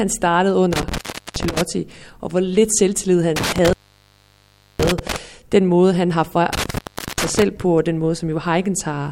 han startede under Ancelotti, og hvor lidt selvtillid han den måde, han har selv på, og den måde, som jo Heikens har,